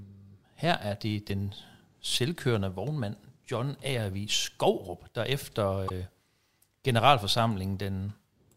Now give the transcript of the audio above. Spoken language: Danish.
her er det den selvkørende vognmand John A.R.V. Skovrup, der efter øh, generalforsamlingen den